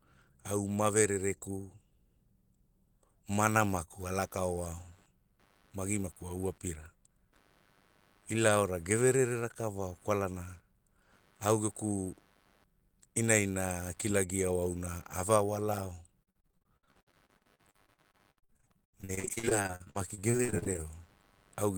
au maverere ku, ma namaku a laka oao, ma gimaku au apira, ila aora ge verere rakavao kwalana, au geku, ina ina a kilagiao auna a va walao, ne ila maki ge verereo, au geku